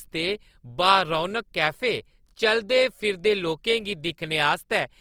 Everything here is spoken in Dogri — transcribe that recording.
दे बा-रौनक कैफे चलदे -फिरदे लोकें गी दिक्खने आस्तै